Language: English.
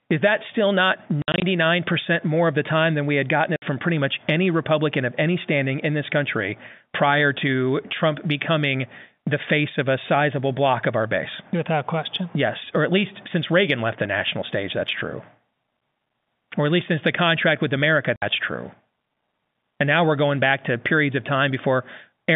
Is that still not 99% more of the time than we had gotten from pretty much any Republican of any standing in this country prior to Trump becoming the face of a sizable block of our base? Without question. Yes, or at least since Reagan left the national stage, that's true. Or at least since the contract with America, that's true. And now we're going back to periods of time before